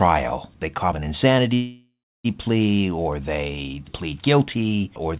trial. They cop an insanity plea, or they plead guilty, or